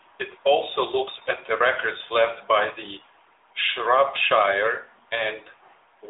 It also looks at the records left by the Shropshire and